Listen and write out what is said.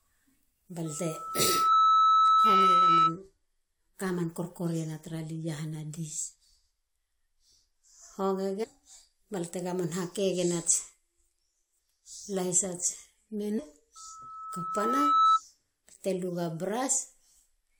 balte hongo ega manka man kor koriana tar i iogana. balte gamon hakei gen ats lahisa minutes. kapana ba te lu ga brush.